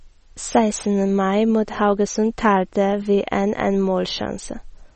16. mai mot Haugesund talte vi 1 - én - målsjanse.